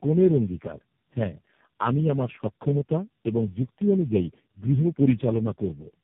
কনের অঙ্গীকারঃ হ্যাঁ, আমি আমার সক্ষমতা এবং যুক্তি অনুযায়ী গৃহ পরিচালনা করবো।